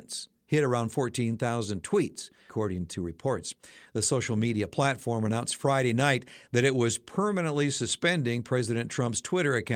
hit around 14,000 tweets. according to reports. The social media platform announced Friday night that it was permanently suspending President Trump's Twitter